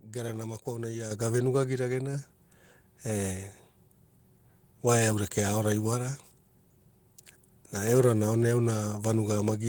gera nama kwauna ia gave nugagi ragena e wa eau rekea aorai wara na e orana aonai vanuga ama